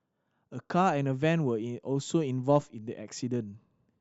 a car and a van were in also involved in the accident